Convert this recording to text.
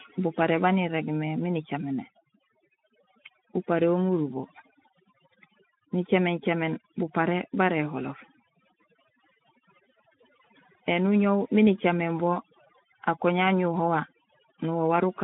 buparé baan irégmé nicaméné; uparéhoom urubo: nicaméén caméén buparé bara éholoof; éni uñoow miin icaméén bo, akoña añuhoha nuwaar